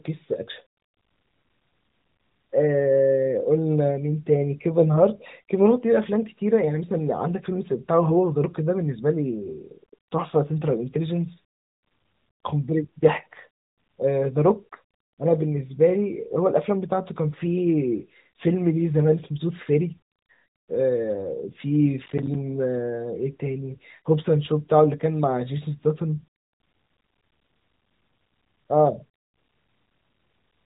بيس اكشن. آه قلنا مين تاني كيفن هارت كيفن هارت ليه افلام كتيره يعني مثلا عندك فيلم بتاعه هو ذا روك ده بالنسبه لي تحفه سنترال انتليجنس قنبله ضحك ذا روك انا بالنسبه لي هو الافلام بتاعته كان في فيلم ليه زمان اسمه توث فيري آه في فيلم آه ايه تاني هوبس اند شو بتاعه اللي كان مع جيسون ستاثام اه